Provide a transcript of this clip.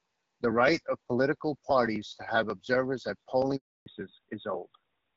The right of political parties to have observers at polling places is old.